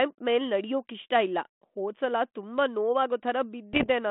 Ramp ಮೇಲ್ ನಡ್ಯೋಕ್ಕಿಷ್ಟ ಇಲ್ಲ. ‌ಹೋದ್ಸಲ ತುಂಬಾ ನೋವಾಗೋ ಥರ ಬಿದ್ದಿದ್ದೆ